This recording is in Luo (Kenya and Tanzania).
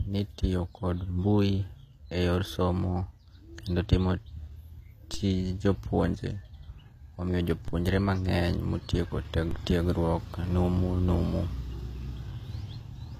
ni tiyo kod mbui e yor somo kendo timo tij jopuonje omiyo jopuonjre mang'eny motieko tiegruok numu numu,